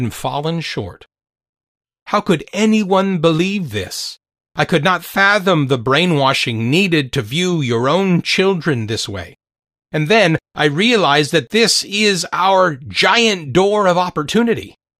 and fallen short. How could anyone believe this? I could not fathom the brainwashing needed to view your own children this way. And then I realized that this is our giant door of opportunity.